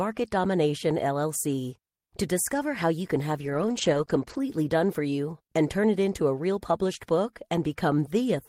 Market Domination LLC. To discover how you can have your own show completely done for you and turn it into a real published book and become the